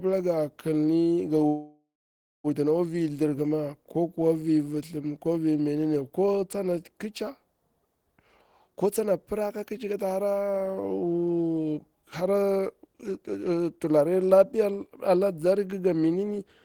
pila nga kilni ngi wutini akwa vir thlirkima ko vir vithim ko vir menene ko tsana ƙitcha, ko tsana pira ka kitcha kata hara ka tsa hara thlare lapiya ala nzari nga ga mi ni ni